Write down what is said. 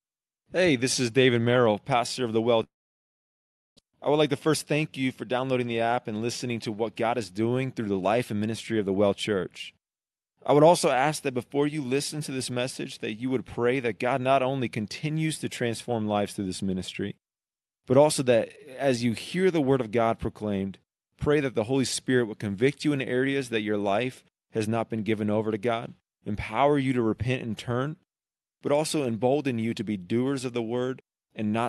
Hey, this is David Merrill, pastor of the Well I would like to first thank you for downloading the app and listening to what God is doing through the life and ministry of the Well Church. I would also ask that before you listen to this message that you would pray that God not only continues to transform lives through this ministry, but also that as you hear the word of God proclaimed, pray that the Holy Spirit will convict you in areas that your life has not been given over to God, empower you to repent and turn, but also embolden you to be doers of the word and not